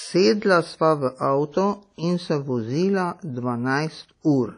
Sedla sva v avto in se vozila dvanajst ur.